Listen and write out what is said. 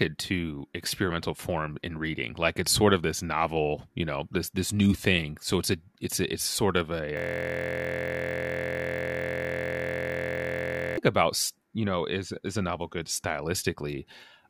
to experimental form in reading. Like it's sort of this novel, you know, this this new thing. So it's a it's a, it's sort of a think about you know is is a novel good stylistically,